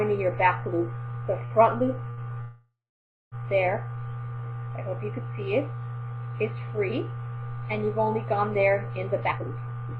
in your back loop. The front loop there. I hope you can see it. It's free, and you've only gone there in the back loop.